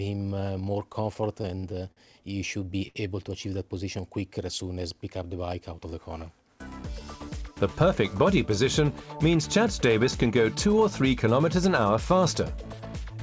him uh, more comfort and uh, he should be able to achieve that position quicker as soon as pick up the bike out of the corner. The perfect body position means Chaz Davies can go 2 or 3 kilometers an hour faster.